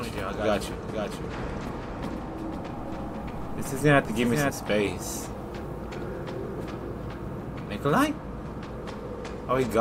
worry, Jim. I got you. I got you. This is gonna have to give me some space. Make a light. Oh, he